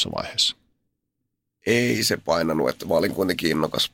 vaiheessa? Ei se painanut, että mä olin kuitenkin innokas